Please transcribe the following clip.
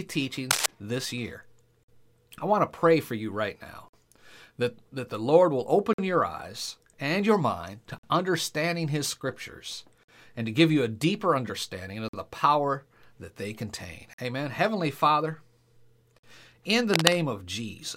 teachings this year. I want to pray for you right now that, that the Lord will open your eyes and your mind to understanding His scriptures and to give you a deeper understanding of the power that they contain. Amen. Heavenly Father, in the name of